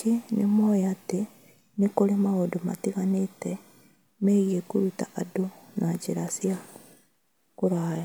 nĩ moĩ atĩ nĩ kũrĩ maũndũ matiganĩte megiĩ kũruta andũ na njĩra cia kũraya.